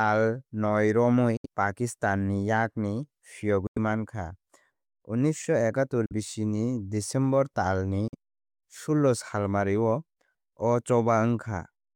tal noi romwi Pakistan ni yakni phiyogwi mankha unisho ekatur bisini december talni sulah salmario O choba wngkha.